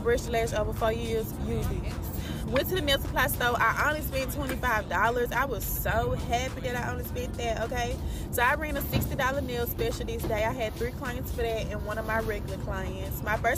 brush to last over four years, use it went to the nail supply store i only spent 25 dollars i was so happy that i only spent that okay so i ran a 60 dollar nail special this day i had three clients for that and one of my regular clients my first